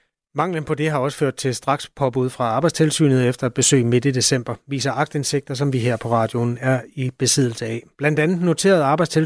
Manglen på det har også ført til straks påbud fra Arbejdstilsynet efter besøg midt i december, viser agtindsigter, som vi her på radioen er i besiddelse af. Blandt andet noterede Arbejdstilsynet,